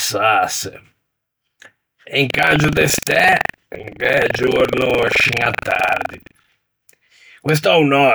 d'ammassase, e incangio de stæ gh'é giorno scin à tardi. Questo a-o nòrd;